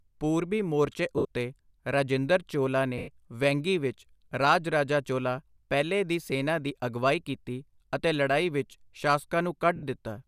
ਪੂਰਬੀ ਮੋਰਚੇ ਉੱਤੇ, ਰਾਜਿੰਦਰ ਚੋਲਾ ਨੇ ਵੈਂਗੀ ਵਿੱਚ ਰਾਜ-ਰਾਜਾ ਚੋਲਾ ਪਹਿਲੇ ਦੀ ਸੈਨਾ ਦੀ ਅਗਵਾਈ ਕੀਤੀ ਅਤੇ ਲੜਾਈ ਵਿੱਚ ਸ਼ਾਸਕਾਂ ਨੂੰ ਕੱਢ ਦਿੱਤਾ।